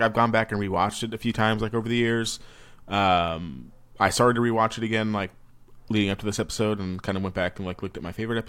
I've gone back and rewatched it a few times, like over the years. Um, I started to rewatch it again, like leading up to this episode, and kind of went back and like looked at my favorite